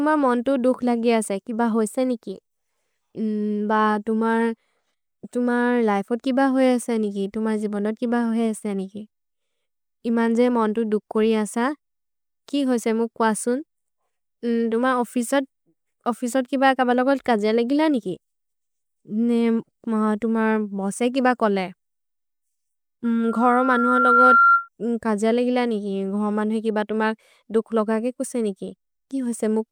तुमर् मोन्तु दुख् लगि अस, किब होएस्ते निकि?। भ तुमर् लिफेओत् किब होएस्ते निकि?। तुमर् जिबोन्दोत् किब होएस्ते निकि?। इमन्जे मोन्तु दुख् कोरि अस, कि होएस्ते मु क्वसुन्?। तुमर् ओफ्फिचेओत् किब कबलोगत् कजिय लेगिल निकि?। तुमर् बोसे किब कोले?। घरो मनोहन् लोगत् कजिय लेगिल निकि?। घरो मनोहन् लोगत् कजिय लेगिल निकि?। कि होएस्ते मु